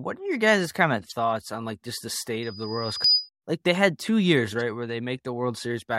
what are your guys' kind of thoughts on like just the state of the Royals? Because like they had two years, right, where they make the World Series back